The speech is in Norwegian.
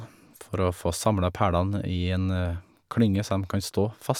For å få samla pælene i en klynge så dem kan stå